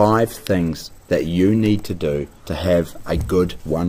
five things that you need to do to have a good one